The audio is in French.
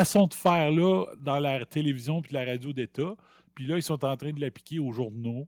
façon de faire-là dans la télévision puis la radio d'État. Puis là, ils sont en train de l'appliquer aux journaux.